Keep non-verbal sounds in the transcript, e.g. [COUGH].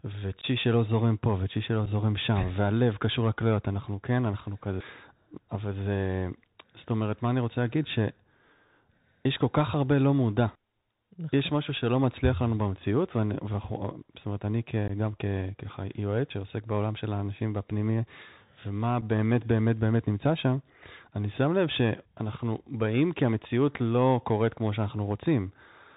וצ'י שלא זורם פה, וצ'י שלא זורם שם, [LAUGHS] והלב קשור לכליות, אנחנו כן, אנחנו כזה... אבל זה... זאת אומרת, מה אני רוצה להגיד? ש... יש כל כך הרבה לא מודע. נכון. יש משהו שלא מצליח לנו במציאות, ואני, ואנחנו, זאת אומרת, אני כ, גם כ, יועץ שעוסק בעולם של האנשים בפנימי, ומה באמת באמת באמת נמצא שם, אני שם לב שאנחנו באים כי המציאות לא קורית כמו שאנחנו רוצים,